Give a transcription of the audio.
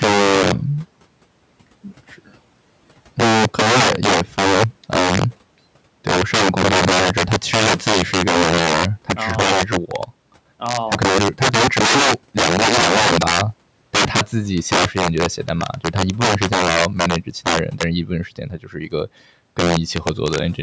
身，可能，是。嗯，可能也也分，嗯，对我上个工作的 manager，他其实也自己是一个 engineer，他只是 manage 我，哦，他可能就是他可能只 manage 两个一两个人吧，但是他自己其他时间就在写代码，就是他一部分时间来 manage 其他人，但是一部分时间他就是一个跟你一起合作的